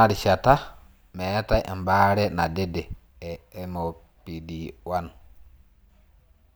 tenarishata metae embaree nadede e MOPD1.